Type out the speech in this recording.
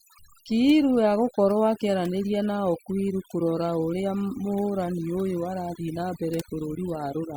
Kiilu agũkorwo akĩaranĩria na okwiri kũrora ũrĩa mũhũrani ũyũ arathie na mbere bũrũri wa